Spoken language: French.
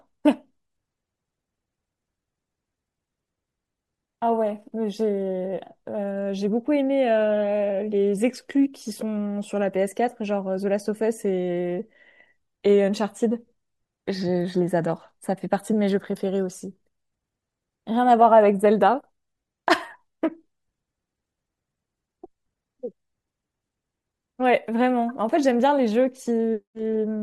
Ah ouais, mais j'ai euh, j'ai beaucoup aimé euh, les exclus qui sont sur la ps quatre genre euh, The Last of Us et, et Uncharted. Je, je les adore. Ça fait partie de mes jeux préférés aussi. Rien à voir avec Zelda. Ouais, vraiment. En fait, j'aime bien les jeux qui, mmh,